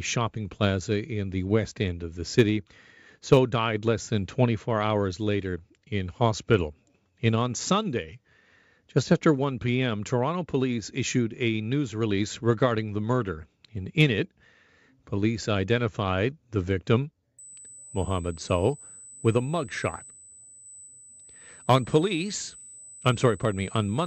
shopping plaza in the west end of the city. So died less than 24 hours later in hospital. And on Sunday, just after 1 p.m., Toronto police issued a news release regarding the murder. And in it, Police identified the victim, Mohammed So, with a mugshot. On police, I'm sorry, pardon me, on